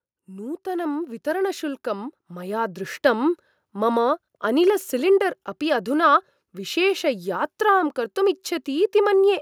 नूतनं वितरणशुल्कं मया दृष्टम्, मम अनिलसिलिण्डर् अपि अधुना विशेषयात्रां कर्तुम् इच्छति इति मन्ये!